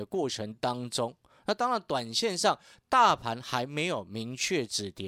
过程当中。那当然，短线上大盘还没有明确止跌